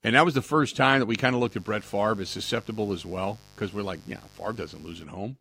And that was the first time that we kind of looked at Brett Favre as susceptible as well, because we're like, yeah, Favre doesn't lose at home.